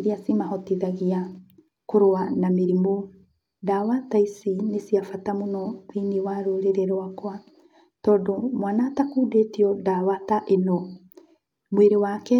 iria cimahotithagia kũrũa na mĩrimũ. Ndawa ta ici nĩ cia bata mũno thĩiniĩ wa rũrĩrĩ rwakwa, tondŨ mwana atakundĩtio ndawa ta ĩno, mwĩrĩ wake